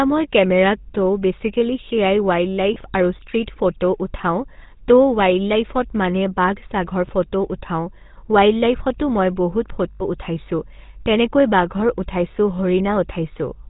মই কেমেৰাত ত' বেচিকেলী সেয়াই ৱাইল্ড লাইফ আৰু ষ্ট্ৰীট ফ'টো উঠাও ত' ৱাইল্ড লাইফত মানে বাঘ চাঘৰ ফ'টো উঠাও ৱাইল্ড লাইফতো মই বহুত ফ'টো উঠাইছোঁ তেনেকৈ বাঘৰ উঠাইছোঁ হৰিণা উঠাইছোঁ